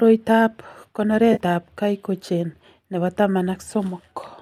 koroitoab konoretab gycogen nebo taman ak somok?